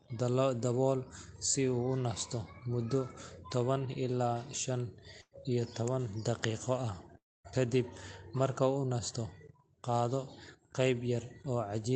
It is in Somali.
dabool si uu u nasto muddo toban ilaa shan iyo toban daqiiqo ah. Kadib marka uu nasto, qaado qayb yar oo